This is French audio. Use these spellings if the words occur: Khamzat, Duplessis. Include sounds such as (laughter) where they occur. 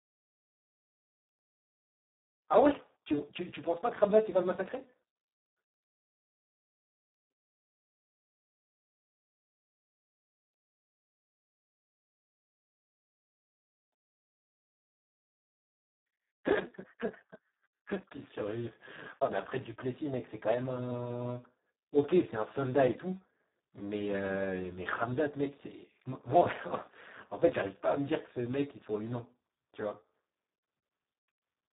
Ah ouais? Tu, tu, tu penses pas que Khamzat, il va le massacrer? (laughs) Qu'il survive. Ah, mais après, Duplessis, mec, c'est quand même un. Ok, c'est un soldat et tout. Mais, euh, mais Khamzat, mec, c'est. Moi, (laughs) en fait, j'arrive pas à me dire que ce mec, il soit humain. Tu vois?